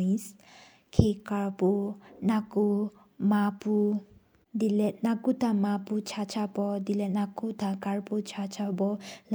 ཨིན་ཀེ་དཀར་པོ་ན་སྨར་པོ་དེ་ལས། ན་ཀོ་ཏང་མ་པོ་ཆག་ཅལ་པོ། ན་ཀོ་ར་དཀར་པོ་ཆག་ཇག་པོ།